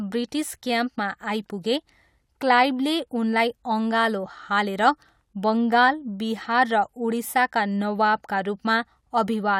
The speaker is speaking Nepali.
ब्रिटिस क्याम्पमा आइपुगे, क्लाइभले उनलाई अँगालो हालेर बङ्गाल, बिहार र उडिसाका नवाबका रूपमा अभिवादन